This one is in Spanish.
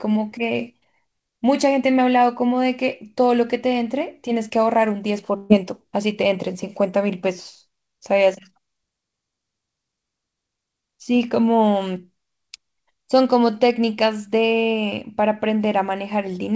como que, mucha gente me ha hablado como de que todo lo que te entre, tienes que ahorrar un 10%, así te entren cincuenta mil pesos. ¿Sabías? Sí, como... mm, Son como técnicas de para aprender a manejar el